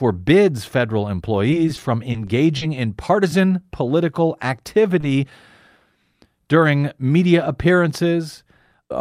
forbids federal employees from engaging in partisan political activity during media appearances,